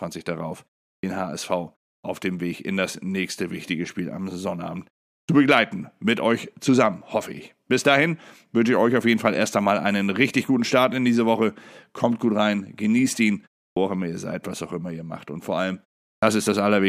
darauf, den HSV auf dem Weg in das nächste wichtige Spiel am Sonnabend zu begleiten. Mit euch zusammen, hoffe ich. Bis dahin wünsche ich euch auf jeden Fall erst einmal einen richtig guten Start in diese Woche. Kommt gut rein, genießt ihn, wo auch immer ihr seid, was auch immer ihr macht und vor allem das ist das